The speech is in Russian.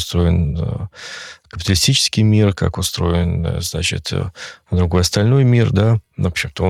устроен э, капиталистический мир, как устроен, значит, другой остальной мир, да, в общем-то